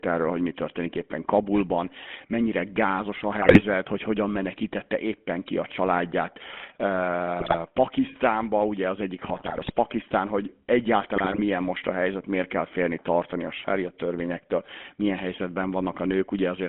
hogy mi történik éppen Kabulban, mennyire gázos a helyzet, hogy hogyan menekítette éppen ki a családját eh, Pakisztánba, ugye az egyik határ az Pakisztán, hogy egyáltalán milyen most a helyzet, miért kell férni, tartani a sária törvényektől, milyen helyzetben vannak a nők, ugye azért